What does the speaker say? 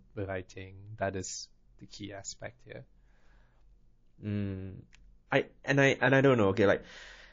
writing. That is the key aspect here. Mm, I and I and I don't know. Okay, like